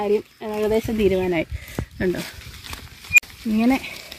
കാര്യം ഏകദേശം തീരുമാനമായി കണ്ടോ ഇങ്ങനെ